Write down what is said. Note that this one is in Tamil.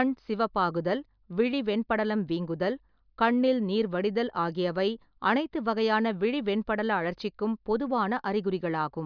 கண் சிவப்பாக்குதல், விழி வெண்படலம் வீங்குதல், கண்ணில் நீர் வடிதல் ஆகியவை அனைத்து வகையான விழி வெண்படல அழற்சிக்கும் பொதுவான அறிகுறிகளாகும்.